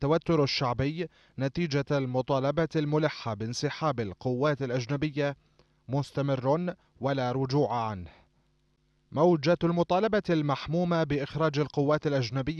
التوتر الشعبي نتيجة المطالبة الملحة بانسحاب القوات الأجنبية مستمر ولا رجوع عنه موجة المطالبة المحمومة بإخراج القوات الأجنبية